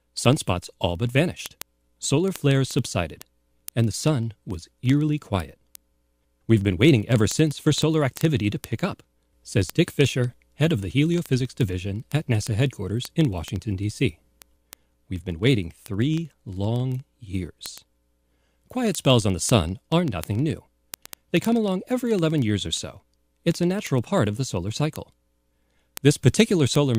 Sunspots all but vanished, solar flares subsided, and the sun was eerily quiet. We've been waiting ever since for solar activity to pick up, says Dick Fisher, head of the Heliophysics Division at NASA headquarters in Washington, D.C. We've been waiting three long years. Quiet spells on the Sun are nothing new. They come along every 11 years or so. It's a natural part of the solar cycle. This particular solar